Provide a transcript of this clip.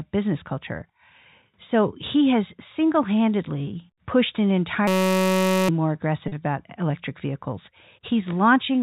business culture. So he has single handedly pushed an entire more aggressive about electric vehicles. He's launching